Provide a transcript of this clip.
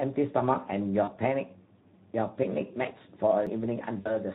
empty stomach and your panic your picnic mats for a evening under the